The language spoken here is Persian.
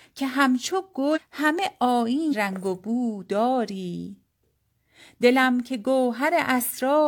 که همچو گل همه آین رنگ و بو داری دلم که گوهر اسرار